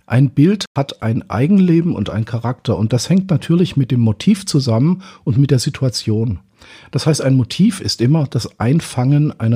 ein Bild hat ein Eigenleben und ein Charakter und das hängt natürlich mit dem Motiv zusammen und mit der Situation. Das heißt, ein Motiv ist immer das Einfangen einer